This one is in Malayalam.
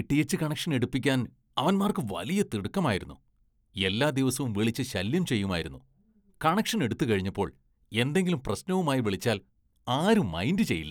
ഡിടിഎച്ച് കണക്ഷന്‍ എടുപ്പിക്കാന്‍ അവന്മാര്‍ക്ക് വലിയ തിടുക്കമായിരുന്നു, എല്ലാ ദിവസവും വിളിച്ച് ശല്യം ചെയ്യുമായിരുന്നു, കണക്ഷന്‍ എടുത്തുകഴിഞ്ഞപ്പോള്‍ എന്തെങ്കിലും പ്രശ്‌നവുമായി വിളിച്ചാല്‍ ആരും മൈന്‍ഡ് ചെയ്യില്ല.